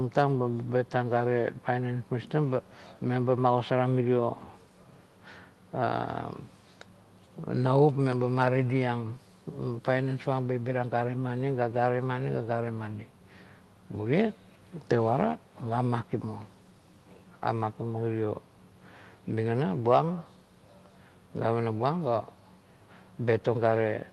tam be tana gane finance minister ba, meba magosarang mirio navup memba ma rediang finance ang eba ibir ieng gare maui, gare mani ga gare mani, urie tevara ga a makim ong. A makim ong iro migana buang, governor buang ga bet ong gare